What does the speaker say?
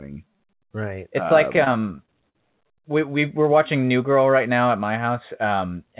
ring. Right. It's uh, like um, um, we we we're watching New Girl right now at my house. Um,